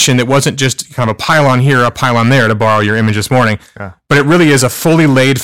that wasn't just kind of a pylon here a pylon there to borrow your image this morning yeah. but it really is a fully laid